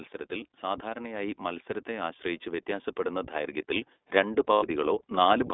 മത്സരത്തിൽ സാധാരണയായി മത്സരത്തെ ആശ്രയിച്ച് വ്യത്യാസപ്പെടുന്ന ദൈർഘ്യത്തിൽ രണ്ട് പകുതികളോ നാല്